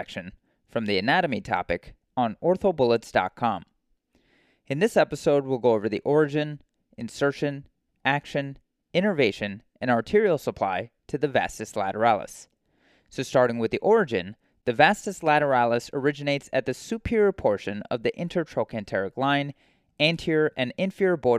section, from the anatomy topic on orthobullets.com. In this episode, we'll go over the origin, insertion, action, innervation, and arterial supply to the vastus lateralis. So, starting with the origin, the vastus lateralis originates at the superior portion of the intertrochanteric line anterior and inferior